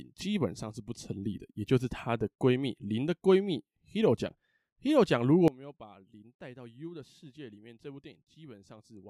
影基本上是不成立的。也就是她的闺蜜林的闺蜜 Hero 讲，Hero 讲，如果没有把林带到 U 的世界里面，这部电影基本上是